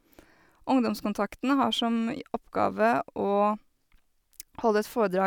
Ungdomskontakten har som j oppgave å holde et foredrag